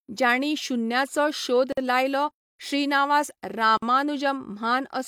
ज्यांणी शुन्याचो शोद लायलो श्रिनावास रामानुजम म्हान